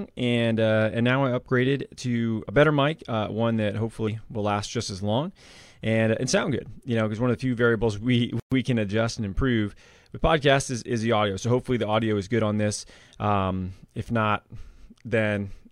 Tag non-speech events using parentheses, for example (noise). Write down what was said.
And, uh, and now I upgraded to a better mic, uh, one that hopefully will last just as long and, uh, and sound good, you know, because one of the few variables (laughs) we, we can adjust and improve with podcasts is, is the audio. So hopefully the audio is good on this. Um, if not, then